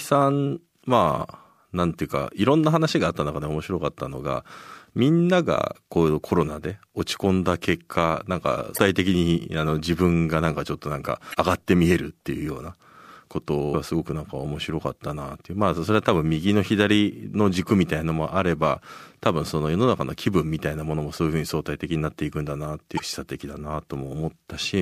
さんまあなんていうかいろんな話があった中で面白かったのがみんながこうコロナで落ち込んだ結果なんか対的にあの自分がなんかちょっとなんか上がって見えるっていうようなことをはすごくなんか面白かったなっていうまあそれは多分右の左の軸みたいなのもあれば多分その世の中の気分みたいなものもそういうふうに相対的になっていくんだなってく示唆的だなとも思ったし